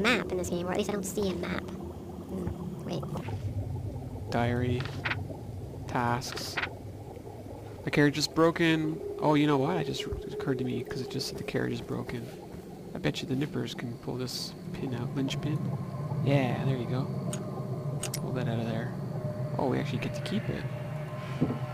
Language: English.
map in this game, or at least I don't see a map. Hmm. wait. Diary. Tasks. The carriage is broken. Oh, you know what? I just occurred to me because it just said the carriage is broken. I bet you the nippers can pull this pin out. linchpin. Yeah, there you go. Pull that out of there. Oh, we actually get to keep it.